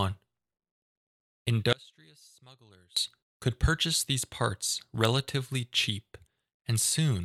I. Industrious could purchase these parts relatively cheap and soon